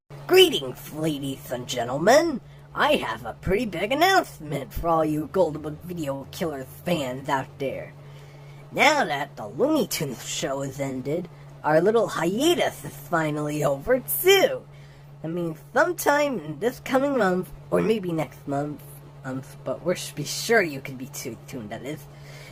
Greetings, ladies and gentlemen. I have a pretty big announcement for all you Golden Book Video Killers fans out there. Now that the Looney Tunes show has ended, our little hiatus is finally over too. I mean, sometime this coming month, or maybe next month, um, but we're be sure you can be too tuned that is,